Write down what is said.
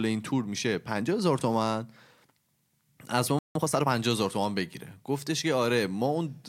این تور میشه 50 هزار تومن از ما میخواست 150 هزار تومن بگیره گفتش که آره ما اون